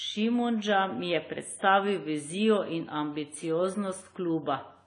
Šimundža mi je predstavil vizijo in ambicioznost kluba.